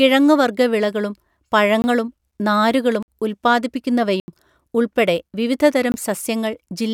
കിഴങ്ങുവർഗ്ഗ വിളകളും, പഴങ്ങളും നാരുകളും ഉൽപ്പാദിപ്പിക്കുന്നവയും ഉൾപ്പെടെ വിവിധതരം സസ്യങ്ങൾ